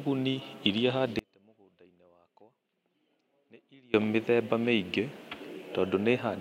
ũguni irĩa handĩte mĩthemba mĩingĩ, tondũ nĩhandĩte